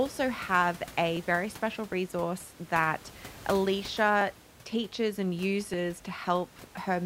also have a very special resource that Alicia teachers and users to help her